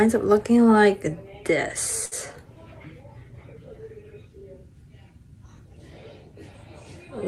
winds up looking like this.